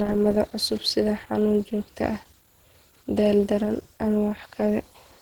calamada cusub sidhaa xanuna joogta ah daal badan